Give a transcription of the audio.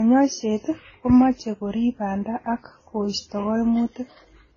Kanyoiset komeche korib banda ak koisto kaimutik.